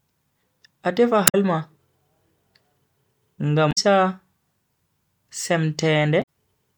a tefa ma ngam hisa semtende